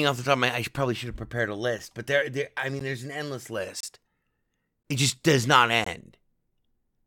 off the top of my. I probably should have prepared a list, but there, there. I mean, there's an endless list. It just does not end.